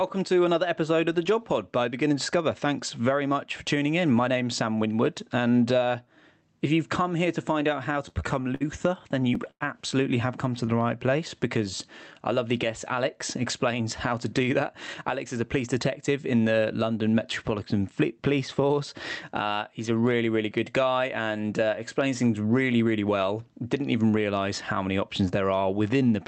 welcome to another episode of the Job Pod by Begin and Discover. Thanks very much for tuning in. My name's Sam Winwood, and uh, if you've come here to find out how to become Luther, then you absolutely have come to the right place because our lovely guest Alex explains how to do that. Alex is a police detective in the London Metropolitan Police Force. Uh, he's a really, really good guy and uh, explains things really, really well. Didn't even realise how many options there are within the